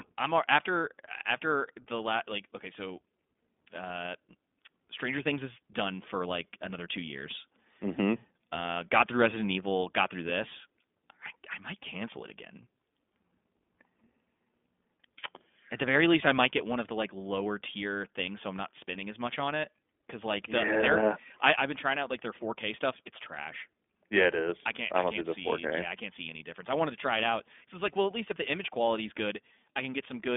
I'm after after the last like okay, so uh Stranger Things is done for like another 2 years. Mm-hmm. Uh, got through Resident Evil, got through this. I, I might cancel it again. At the very least, I might get one of the like lower tier things, so I'm not spending as much on it because like the yeah. I, have been trying out like their 4K stuff. It's trash. Yeah, it is. I can't. I, I can't see. 4K. Yeah, I can't see any difference. I wanted to try it out because it's like, well, at least if the image quality is good, I can get some good